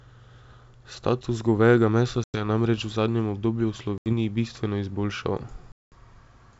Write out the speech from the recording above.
Status govejega mesa je namreč v zadnjem obdobju v Sloveniji bistveno izboljšal.